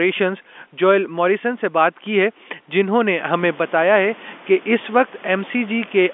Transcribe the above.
operations Joel Morrison سے بات کی ہے جنہوں نے ہمیں بتایا ہے کہ اس وقت ایم سی جی کے